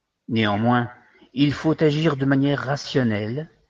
Néanmoins, il faut agir de manière rationnelle,